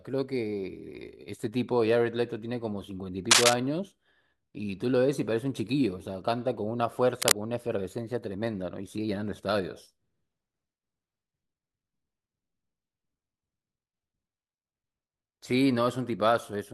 Creo que este tipo, Jared Leto, tiene como cincuenta y pico de años y tú lo ves y parece un chiquillo, o sea, canta con una fuerza, con una efervescencia tremenda, ¿no? Y sigue llenando estadios. Sí, no, es un tipazo, es